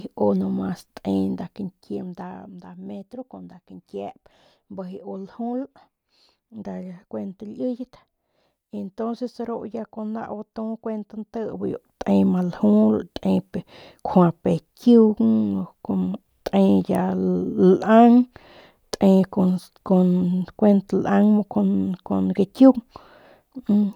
pus nomas te nda metro kun nda kañkiep bijiy u ljulndu kuent liyet ntonces ru ya con nau tu kuent nti ru te maljul kjuap kiung te ya lang te kuent lang kuent kun gikiung